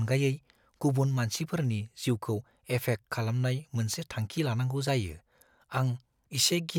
अनगायै गुबुन मानसिफोरनि जिउखौ एफेक्ट खालामनाय मोनसे थांखि लानांगौ जायो, आं इसे